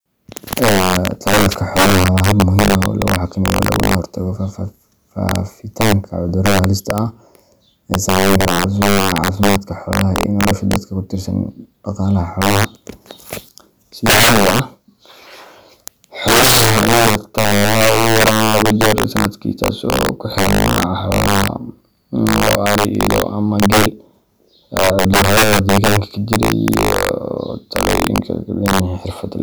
Talaaka xoolaha waa hab muhiim ax oo laguxakameyo Laguna hortago faafitanka cudurada halista ah e sameyn Kara cafimadka xoolaha iyo nolosha dadku kutiirsan daqaalaha xoolaha . Sida caadiga ah xoolaha waa in latalala oguyaraan labo jeer sanadki taasi oo kuxiran noca xoolahal loo, Ari ama geel cudurada degaanka kajiro iyo talooyinka ee kuleyihi cirfadlayasha